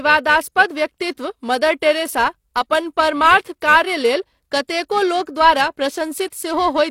विवादास्पद व्यक्तित्व, Mother Teresa, अपन परमार्थ कार्य लेल, कतेको लोक द्वारा प्रशंसित, सेहो होइत